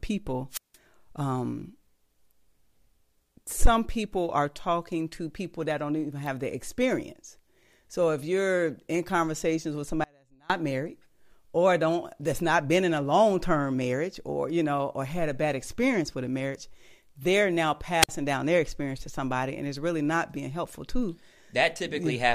people, um, some people are talking to people that don't even have the experience. So if you're in conversations with somebody not married or don't that's not been in a long-term marriage or you know or had a bad experience with a marriage, they're now passing down their experience to somebody and it's really not being helpful too. That typically